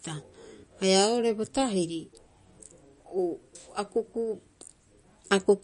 Haia oo'ore bo tahiri, uu, akuku, akuku